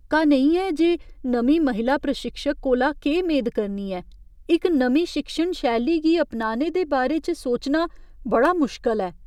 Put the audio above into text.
पक्का नेईं ऐ जे नमीं महिला प्रशिक्षक कोला केह् मेद करनी ऐ। इक नमीं शिक्षण शैली गी अपनाने दे बारे च सोचना बड़ा मुश्कल ऐ।